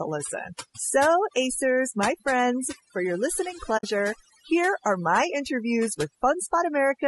a listen. So, Acers, my friends, for your listening pleasure, here are my interviews with FunSpot America